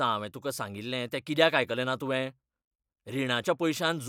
हांवें तुका सांगिल्लें ते कित्याक आयकलें ना तुवें? रिणाच्या पयशांन